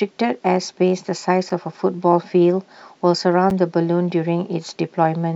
restricted airspace the size of A football field will surround the balloon during its deployment